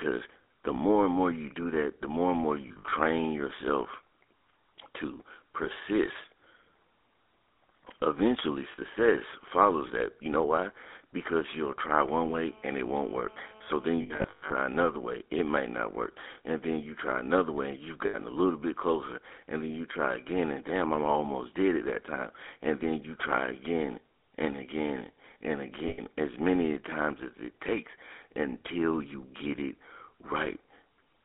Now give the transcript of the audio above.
because the more and more you do that, the more and more you train yourself to persist. Eventually, success follows that. You know why? Because you'll try one way and it won't work. So then you have to try another way. It might not work. And then you try another way and you've gotten a little bit closer. And then you try again and damn, I'm almost dead at that time. And then you try again and again and again as many times as it takes until you get it right.